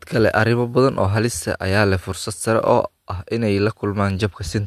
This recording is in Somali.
Dadka leh arrimo badan oo halis ah ayaa leh fursad sare oo ah inay la kulmaan jabka